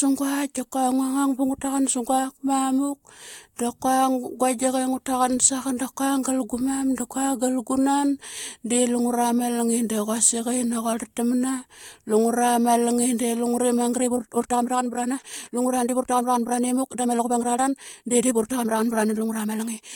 inguaitk da qua ngutaqan suqak da qua ngua ngiqa i ngu taqan saqa da qua gal ngumam da kua gal gunan. De lungra ma lingi de quasik naquart tamna lungra malngi mangt ivurtaqan maqn brana. Lungra de vurtaqa mraqan brana muk dama lukup angrarlan de dii vurtaqa mraqan brana lungra malngi.